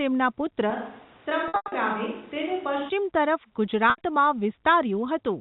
તેમના પુત્ર ત્ર્યંબકરાવે તેને પશ્ચિમ તરફ ગુજરાતમાં વિસ્તાર્યું હતું.